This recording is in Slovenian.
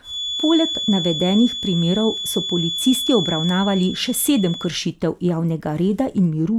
Poleg navedenih primerov so policisti obravnavali še sedem kršitev javnega reda in miru